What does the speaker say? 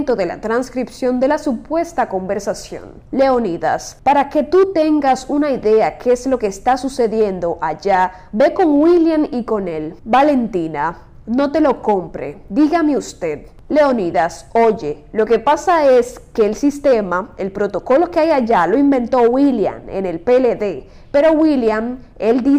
de la transcripción de la supuesta conversación. Leonidas, para que tú tengas una idea qué es lo que está sucediendo allá, ve con William y con él. Valentina, no te lo compre. Dígame usted. Leonidas, oye, lo que pasa es que el sistema, el protocolo que hay allá, lo inventó William en el PLD. Pero William, él